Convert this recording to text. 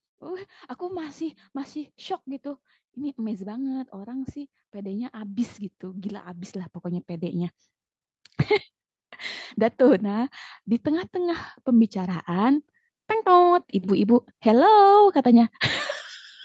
Uh, aku masih masih shock gitu ini amazing banget orang sih pedenya abis gitu gila abis lah pokoknya pedenya Datuna di tengah-tengah pembicaraan tengkot ibu-ibu hello katanya